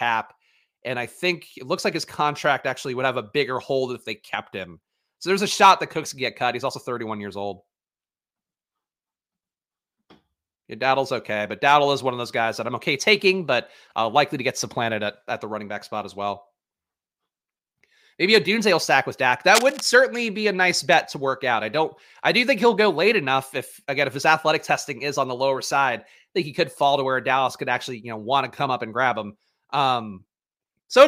cap. And I think it looks like his contract actually would have a bigger hold if they kept him. So there's a shot that Cooks can get cut. He's also 31 years old. Yeah, Dowdle's okay, but Dowdle is one of those guys that I'm okay taking, but uh, likely to get supplanted at, at the running back spot as well. Maybe a Dunesail stack with Dak. That would certainly be a nice bet to work out. I don't, I do think he'll go late enough. If again, if his athletic testing is on the lower side, I think he could fall to where Dallas could actually, you know, want to come up and grab him. Um, so